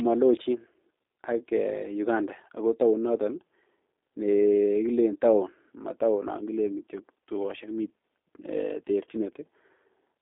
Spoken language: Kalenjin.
malochin ak Uganda. Ako taonit nito ko taon nekilenen taon , mi tuyosiek ih